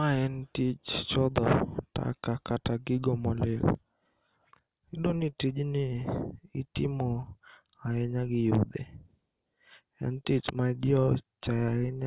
Ma en tich chodho taka kata gigo molil. Iyudoni tijni itimo ainya gi yudhe. En tich ma jii ochayo ainya